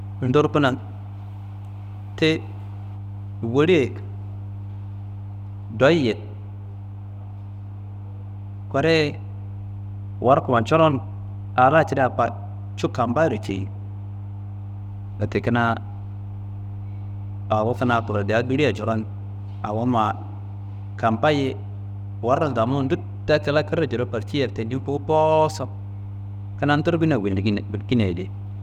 Nderkuna ti woliyi ye, doyi ye, koreye warkuma corone a la cire farcu kampayiro ceyi. Wette kuna awo kuridiya diya coron awo ma kampayi ye, warum tamuwu ndutta kla kirro cada farceia tendi nguwu kooso kena nderkina gullukina gulkinayedi